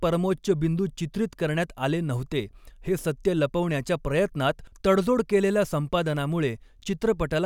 परमोच्चबिंदु चित्रित करण्यात आले नव्हते हे सत्य लपवण्याच्या प्रयत्नात तडजोड केलेल्या संपादनामुळे चित्रपटाला